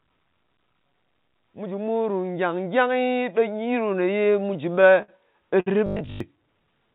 Mu jɨ mu rù ngyàng-ngyangɨ, ɓe rip ɓi jɨ.